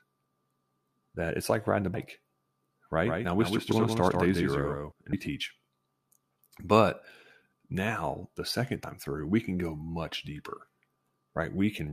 that it's like riding a bike, right? Now we st- we're going to start day zero and reteach. But now, the second time through, we can go much deeper, right? We can